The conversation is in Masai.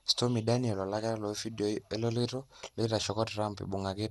Stomy Daniel:Olakira lofidioi eloloito loitishaka Trump ibungaki